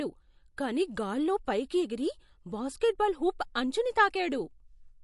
కానీ గాల్లో పైకి ఎగిరి బాస్కెట్బాల్ హోప్ అంచుని తాకాడు.